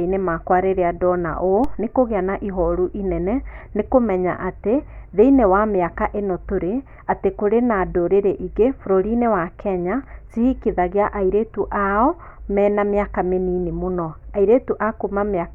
makwa rĩrĩa ndona ũũ nĩkũgĩa na ihoru inene, nĩkũmenya atĩ, thĩinĩ wa mĩaka ĩno tũrĩ, atĩ kũrĩ na ndũrĩrĩ ingĩ bũrũri-inĩ wa Kenya, cihikithagia airĩtu ao mena mĩaka mĩnini mũno. Airĩtu a kuma mĩaka